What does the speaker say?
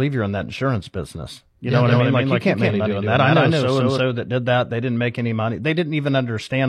believe you're in that insurance business. You yeah. know what I mean? Like, you can't make money doing that. I know so and so that did that. They didn't make any money. They didn't even understand